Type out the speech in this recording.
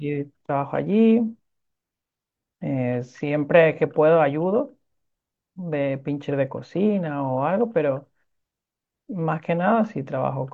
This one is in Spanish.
sí, trabajo allí. eh, siempre que puedo ayudo de pincher de cocina o algo, pero más que nada sí trabajo